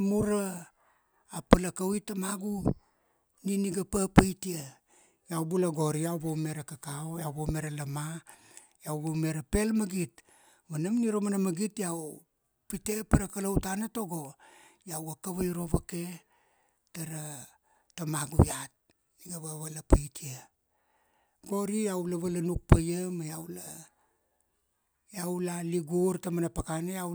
mur ra, a palakaui tamagu, nin iga papait ia. Iau bula gori iau vaume ra kakau, iau vaume ra lama, iau vaume ra pel magit. Ma nam ia ra mana magit iau, pite pa ra Kalau tana tago, iau ga kap vairop vake, tara tamagu iat. Iga vavala pait ia. Gori iau la vala nuk paia ma iau la, iau la ligur, taumana pakana iau